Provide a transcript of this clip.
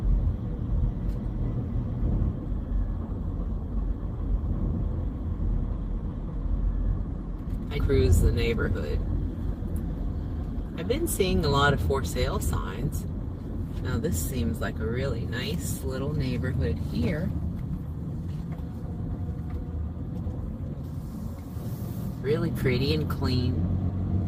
cruise the neighborhood. I've been seeing a lot of for sale signs. Now this seems like a really nice little neighborhood here. Really pretty and clean.